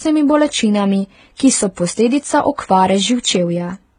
bolečinami, ki so posledica okvare živčevja.